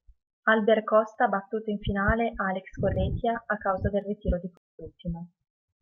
Albert Costa ha battuto in finale Àlex Corretja a causa del ritiro di quest'ultimo.